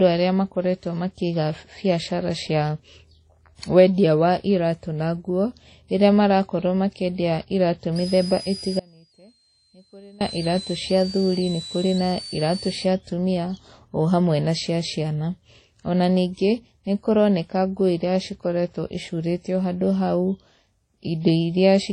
arĩa makoretwo makĩiga biacara cia wendia wa iraatũ na nguo, irĩa marakorwo makĩendia iraatũ mĩthemba ĩtiganĩte. na iraatũ cia athuri, nĩ kũrĩ na iraatũ cia atumia, o hamwe na cia ciana. Ona ningĩ, nĩ kũroneka nguo irĩa cikoretwo icurĩtio handũ hau, indo irĩa